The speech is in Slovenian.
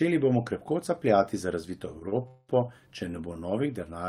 bomo krepko capljati za razvito Evropo, če ne bo novih